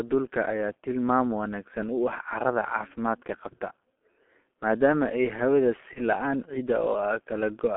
dhulka ayaa tilmaam wanaagsan u ah carrada caafimaadka qabta, maadaama ay hawada siilaan ciidda oo ay kala